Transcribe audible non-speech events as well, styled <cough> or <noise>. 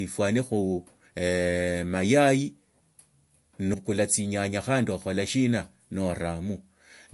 ifwanikhi <hesitation> mayoyi nobukula tsinyanya khandi okhol shina nooramoo